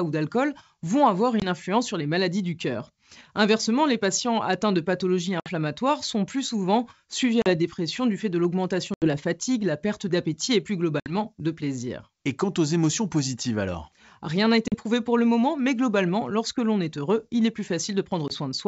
ou d'alcool vont avoir une influence sur les maladies du cœur. Inversement, les patients atteints de pathologies inflammatoires sont plus souvent suivis la dépression du fait de l'augmentation la fatigue, la perte d'appétit et plus globalement de plaisir. Et quant aux émotions positives alors Rien n'a été prouvé pour le moment, mais globalement, lorsque l'on est heureux, il est plus facile de prendre soin de soi